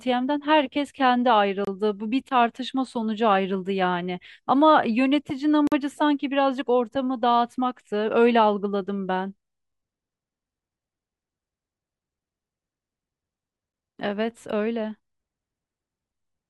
şantiyemden herkes kendi ayrıldı. Bu bir tartışma sonucu ayrıldı yani. Ama yöneticinin amacı sanki birazcık ortamı dağıtmaktı. Öyle algıladım ben. Evet, öyle.